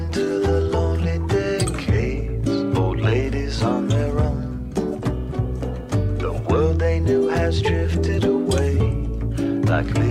into the lonely decades. Old ladies on their own. The world they knew has drifted away. Like